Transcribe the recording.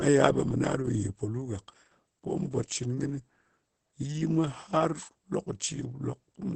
yal ɓe mɨn a ɗo yè polu gàk. Ko mu po cɨn kɨnɨ yi mwa, har lokaci lok mu